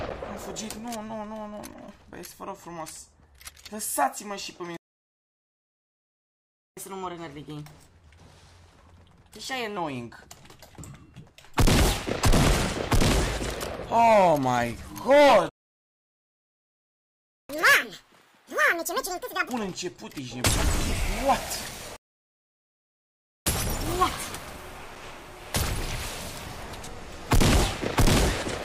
Am fugit, nu, nu, nu, nu, nu. Băieți, fără frumos. Lăsați-mă și pe mine să nu mor în early game. Deși e annoying. Oh my god, man! Doamne, ce meciuri intense de la bun început, ești nebun! What? What?